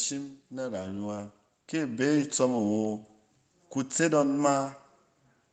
shim na rayuwa. Kei be itsↄm awo, kutset ngↄn ma